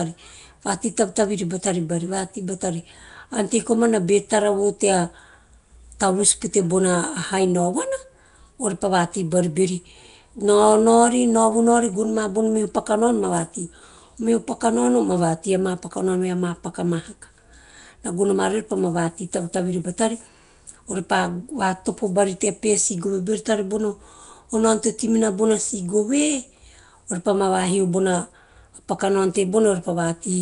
vati tavitavivi batavi bari, vati batari ante koman be tara vo tea be tavus po te bona hai naovana, ove pa vati bari beori nao - nao ri, navo naovi gono ma bono meho paka naono ma vati, ama paka naono vai ama paka mahaka, na gono ma riori ove pa ma vati tavitavin batavi bari, ove pa va topo bari teo peho si gove, beori tava bono naono to tei minana bona peha si gove ore pa ma vahio bona paka nao tebona ove pa ma vati